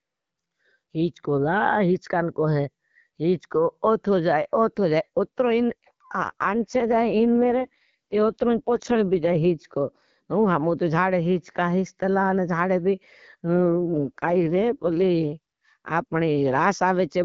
हीचको ला, हीचकान को है, हीचको अथो जाए, अथो जाए, अत्रो आंचे जाए इन मेरे, ते अत्रो पुछड़ी भी जाए हीचको। मुझे जाड़े हीचकां हीच तला, जाड़े भी काई रेपली आपने रास आवेचे